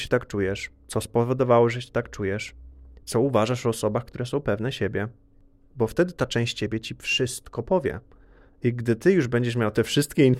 się tak czujesz, co spowodowało, że się tak czujesz, co uważasz o osobach, które są pewne siebie, bo wtedy ta część ciebie ci wszystko powie. I gdy ty już będziesz miał te wszystkie